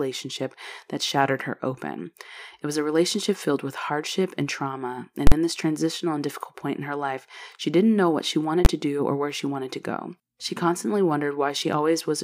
relationship that shattered her open. It was a relationship filled with hardship and trauma, and in this transitional and difficult point in her life, she didn't know what she wanted to do or where she wanted to go. She constantly wondered why she always was